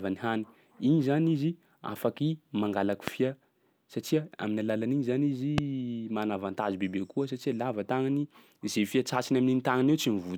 hany. Igny zany izy afaky mangalaky fia, satsia amin'ny alalan'igny zany izy mana avantage bebe kokoa satsia lava tagnany, izay fe tsatsiny amin'igny tagnany io tsy mivotsitry